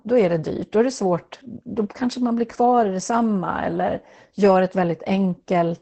då är det dyrt, då är det svårt. Då kanske man blir kvar i detsamma eller gör ett väldigt enkelt